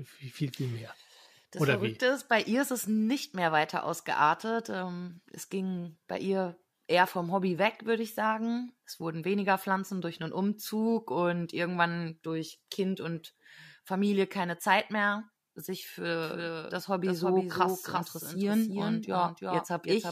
viel, viel mehr. Das Oder Verrückte wie? ist, bei ihr ist es nicht mehr weiter ausgeartet. Ähm, es ging bei ihr eher vom Hobby weg, würde ich sagen. Es wurden weniger Pflanzen durch einen Umzug und irgendwann durch Kind und Familie keine Zeit mehr, sich für das Hobby so krass zu interessieren. Und ja, jetzt habe ich